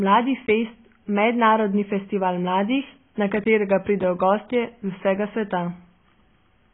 Mladifest, mednarodni festival mladih, na katerega pridejo gostje z vsega sveta.